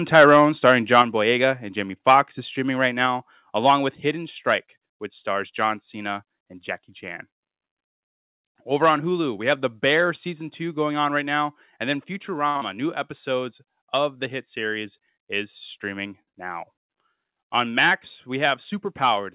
Tyrone, starring John Boyega and Jamie Foxx, is streaming right now, along with Hidden Strike, which stars John Cena and Jackie Chan. Over on Hulu, we have The Bear season two going on right now, and then Futurama, new episodes of the hit series, is streaming now. On Max, we have Superpowered,